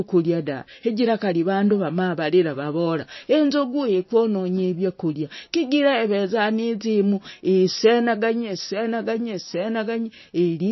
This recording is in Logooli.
ivyukuria da, chigira kari avandu vamavarira vavora enzogu ikwononyere ivyakuria chigira eveza nizyimu isienaganye esenaganye esenaganye